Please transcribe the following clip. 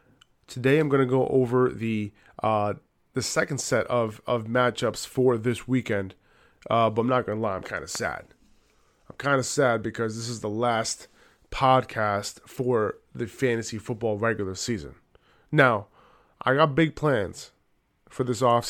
Today, I'm going to go over the uh, the second set of of matchups for this weekend. Uh, but I'm not going to lie, I'm kind of sad. I'm kind of sad because this is the last podcast for the fantasy football regular season. Now, I got big plans for this off